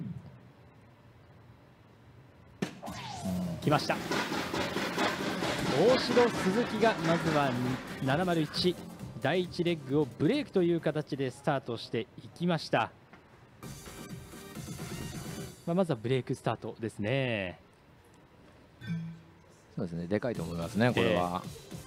来ました大城鈴木がまずは701第1レッグをブレイクという形でスタートしていきましたまあ、まずはブレイクスタートですね。そうですね、でかいと思いますね、これは。え